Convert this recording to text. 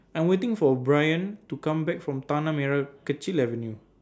I Am waiting For Bryon to Come Back from Tanah Merah Kechil Avenue